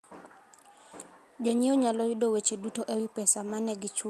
Jonyiewo nyalo yudo weche duto e wi pesa ma ne gichulo.